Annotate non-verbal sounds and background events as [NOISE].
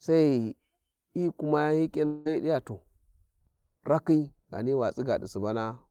sai [NOISE] ghi hi kumiajan hi kinayan hidiyato thkhi ghani wa tsiga di subana